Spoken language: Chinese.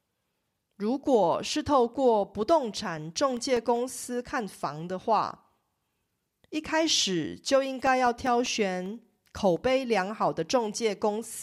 如果是透过不动产中介公司看房的话，一开始就应该要挑选。口碑良好的中介公